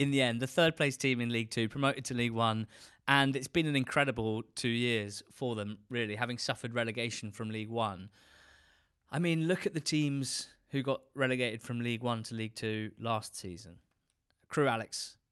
in the end. The third place team in League Two, promoted to League One, and it's been an incredible two years for them, really, having suffered relegation from League One. I mean, look at the teams who got relegated from League One to League Two last season. Crewe Alex,